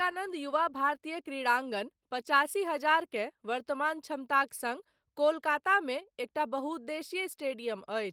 युवा भारती क्रीड़ाङ्गन, पचासी हजार के वर्तमान क्षमताक सङ्ग कोलकातामे एकटा बहुउद्देशीय स्टेडियम अछि।